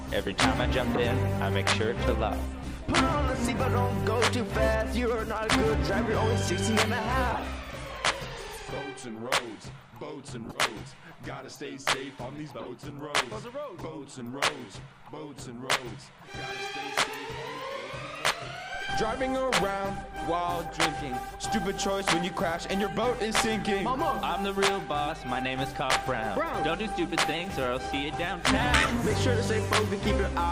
Every time I jump in, I make sure to lock. Put on the but don't go too fast. You're not a good driver, you're only 16 and a half boats and roads, boats and roads. Gotta stay safe on these boats and roads. Boats and roads, boats and roads, boats and roads. Driving around while drinking. Stupid choice when you crash and your boat is sinking. Mama. I'm the real boss. My name is Cop Brown. Brown. Don't do stupid things or I'll see you downtown. Make sure to stay focused. and Keep your eyes